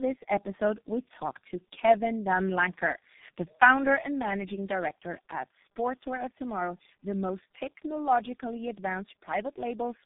this episode, we talk to Kevin Van Lancker, the founder and managing director at Sportswear of Tomorrow, the most technologically advanced private label